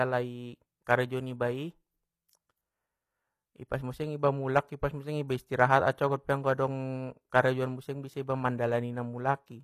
alai karejo ibai, ipas muse iba mulak ipas muse iba istirahat, ancogot pe anggo pe adong karejoon muse bisa iba mandalanina mulaki